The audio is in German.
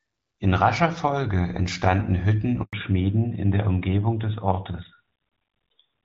In rascher Folge entstanden Hütten und Schmieden in der Umgebung des Ortes.